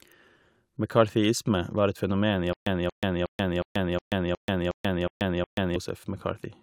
«McCarthyisme» var et fenomen i Joseph McCarthy.